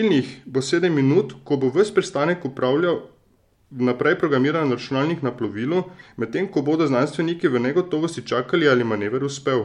bo sedem minut, ko bo ves pristanek upravljal vnaprej programiran računalnik na plovilu, medtem ko bodo znanstveniki v negotovosti čakali, ali je manever uspel.